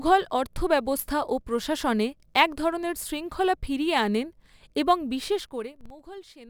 মুঘল অর্থব্যবস্থা ও প্রশাসনে এক ধরনের শৃঙ্খলা ফিরিয়ে আনেন এবং বিশেষ করে মুঘল সেনার